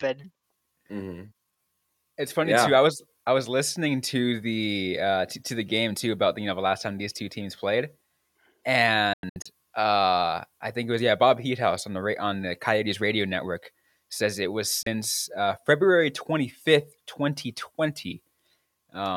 happen. Mm-hmm. It's funny yeah. too. I was I was listening to the uh, to, to the game too about the, you know the last time these two teams played, and uh, I think it was yeah Bob Heethuis on the ra- on the Coyotes radio network says it was since uh, February twenty fifth, twenty twenty.